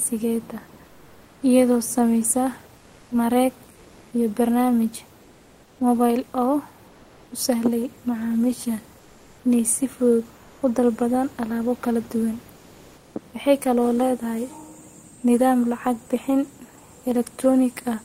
ganacsigeeda iyadoo sameysay mareeg iyo barnaamij moobil oo u sahlaya macaamiisha inay si fudud u dalbadaan alaabo kala duwan. Waxay kaloo leedahay nidaam lacag-bixin elektaroonik ah